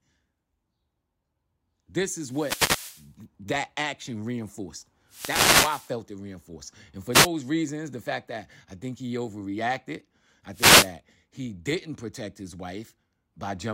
This is what that action reinforced. That's how I felt it reinforced. And for those reasons, the fact that I think he overreacted, I think that he didn't protect his wife by jumping